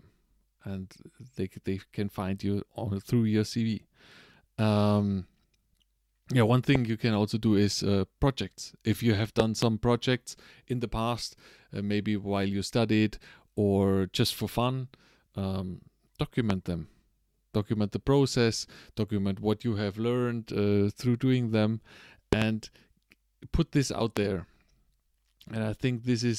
and they, they can find you on, through your cv um, yeah one thing you can also do is uh, projects if you have done some projects in the past uh, maybe while you studied or just for fun um, document them document the process, document what you have learned uh, through doing them, and put this out there. And I think this